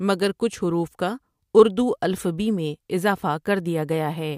مگر کچھ حروف کا اردو الفبی میں اضافہ کر دیا گیا ہے ۔